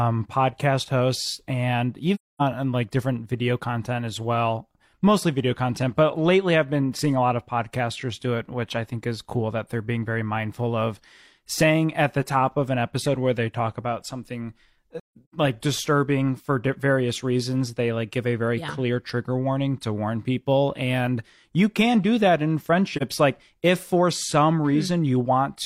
um, podcast hosts and even on, on like different video content as well, mostly video content. But lately, I've been seeing a lot of podcasters do it, which I think is cool that they're being very mindful of saying at the top of an episode where they talk about something like disturbing for di- various reasons. They like give a very yeah. clear trigger warning to warn people and you can do that in friendships like if for some hmm. reason mm-hmm. you want